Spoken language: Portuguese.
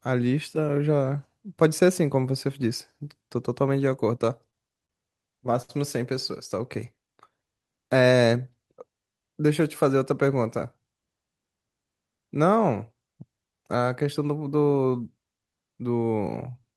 à lista, eu já. Pode ser assim, como você disse. Tô totalmente de acordo, tá? Máximo 100 pessoas, tá ok. É. Deixa eu te fazer outra pergunta. Não, a questão do, do, do